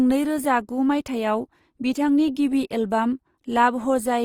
नैरोजा गु माइथायाव, बिथांनि गिबि एल्बाम लाभ हो